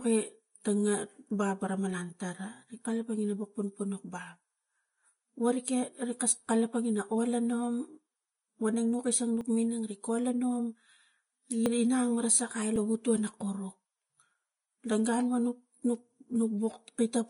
nga bap mara malang tara ri kalapang panuk pan panuk bap worike mas kalapang ina oila num woning nuk nu kasang nuk minang nuk oila num iri nang warasakai lo vitua no kuruk lo gun wonuk nuk nuk nuk botapuk